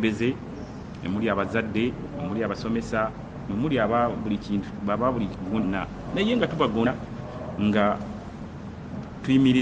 emuli abazadde emuli abasomesa emuli aba buli kintu baba buli gundi yonna naye nga tubagondera nga